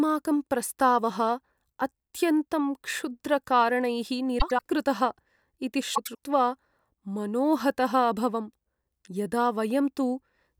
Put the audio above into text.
अस्माकं प्रस्तावः अत्यन्तं क्षुद्रकारणैः निराकृतः इति श्रुत्वा मनोहतः अभवं, यदा वयं तु